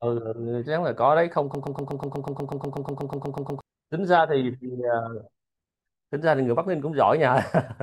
ừ, ừ, chắc chắn là có đấy không không tính ra thì, thì à, tính ra thì người Bắc Ninh cũng giỏi nha